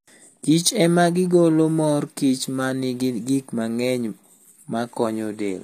Kich ema gigolo mor kich ma nigi gik mang'eny makonyo del.